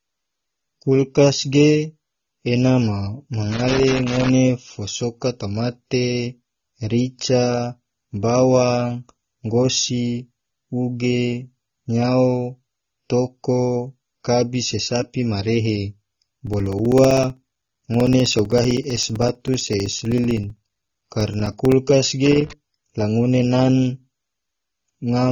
Kulkas ge ena ma mangale ngone fo soka tomate, rica, bawang, gosi, uge, nyao, toko, kabi se sapi ma rehe bolo ua ngone so gahi es batu se es lilin karana kulkas ge la ngone ngam